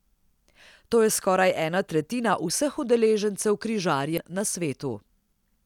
To je skoraj ena tretjina vseh udeležencev križarjenj na svetu.